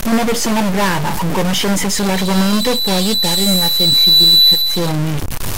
Una persona brava con conoscenze sull'argomento può aiutare nella sensibilizzazione.